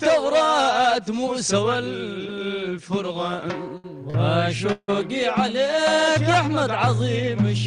توراة موسى والفرغان وشوقي عليك يا أحمد عظيم